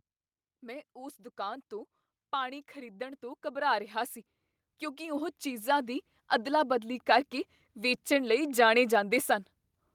ਮੈਂ ਉਸ ਦੁਕਾਨ ਤੋਂ ਪਾਣੀ ਖ਼ਰੀਦਣ ਤੋਂ ਘਬਰਾ ਰਿਹਾ ਸੀ ਕਿਉਂਕਿ ਉਹ ਚੀਜ਼ਾਂ ਦੀ ਅਦਲਾ ਬਦਲੀ ਕਰਕੇ ਵੇਚਣ ਲਈ ਜਾਣੇ ਜਾਂਦੇ ਸਨ